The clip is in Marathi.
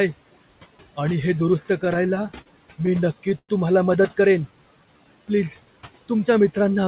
आणि हे दुरुस्त करायला मी नक्की तुम्हाला मदत करेन. प्लीज तुमच्या मित्रांना